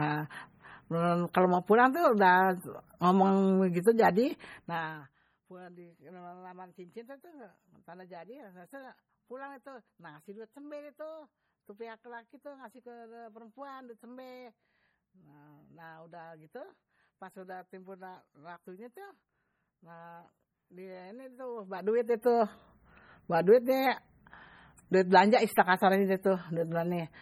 Nah, kalau mau pulang tuh udah ngomong gitu jadi, nah, pulang ngelamar cincin tuh tuh tanda jadi, asal-asal pulang tu, nah ngasih duit sembe gtu, tupia ke laki tuh ngasih ke perempuan duit sembe. Nah, udah gtu, pas udah timpun waktunye tuh, nah, dia ini tuh bawa duit tu, bawa duitnya, duit belanja istilahnye tu,